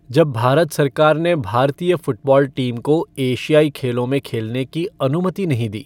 जब भारत सरकार ने भारतीय फ़ुटबॉल टीम को एशियाई खेलों में खेलने की अनुमति नहीं दी।